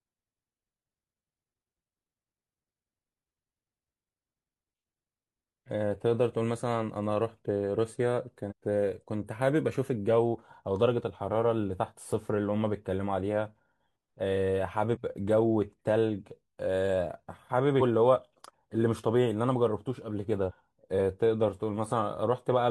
آه، تقدر تقول مثلا انا رحت روسيا كانت آه، كنت حابب اشوف الجو او درجة الحرارة اللي تحت الصفر اللي هم بيتكلموا عليها آه، حابب جو التلج آه، حابب اللي هو اللي مش طبيعي اللي انا مجربتوش قبل كده آه، تقدر تقول مثلا رحت بقى